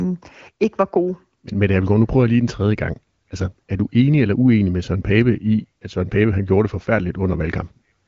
ikke var gode. Men Mette Amgaard, nu prøver jeg lige en tredje gang. Altså, er du enig eller uenig med Søren Pape i, at Søren Pape han gjorde det forfærdeligt under valgkampen?